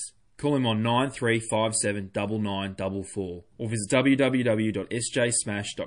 Call him on 9357 or visit www.sjsmash.com.au.